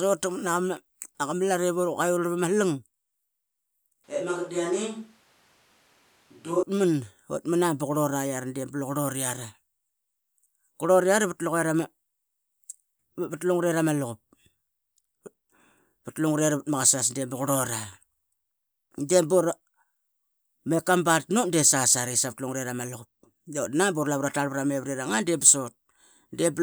i ura taqamat na qa lat i qua urarlap ama. slang. Ep magat diane dutman utman a ba qurluraiara di blu qrlura iara pat lungrera ma lukup pat lungrera pat ma Kasas. De ba ma barlta not not di sasari sava lungrera ma luqup pat lumgrera ma luqup, dutdana bu ra lavu ratarl pra mevrirang a disat. De blu